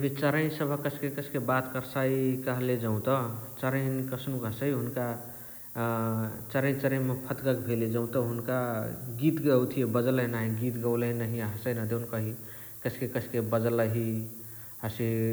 एबे चरैया सबह कस्के कस्के बात कर्साइ कहले जौत चारइया नि कस्नुक हसइ हुन्क अ चरैया क चरैया मा फदकके भेले जौत हुन्का गीत ओथिय बजलही नाही गीत गौले नहिया हसइन देउनकही कस्के कस्के बजलही । हसे